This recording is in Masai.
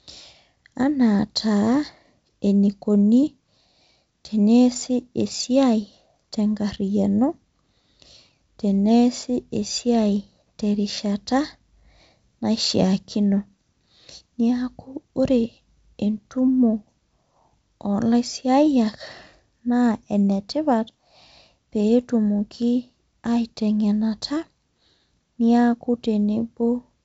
ana taa enikuni teneasi esiaia twnkariano teneasi esiai terishata naishaakino neaku ore entumo olaisiayiak na enetipat petumoki aitwngenata neaku tenebo